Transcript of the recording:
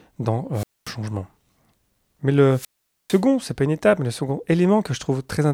dans changement. Mais le, second, c'est pas une étape, mais le second élément que je trouve très